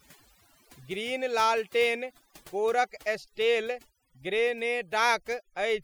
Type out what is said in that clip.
green लालटेन कोरक स्टेल ग्रेनेडाक